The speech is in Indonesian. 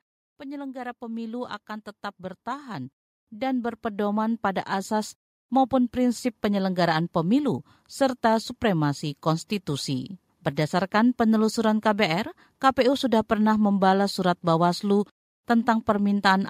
penyelenggara pemilu akan tetap bertahan dan berpedoman pada asas maupun prinsip penyelenggaraan pemilu serta supremasi konstitusi. Berdasarkan penelusuran KBR, KPU sudah pernah membalas surat Bawaslu tentang permintaan